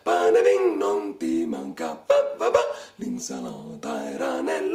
panevin non ti manca, papà, l'insalata era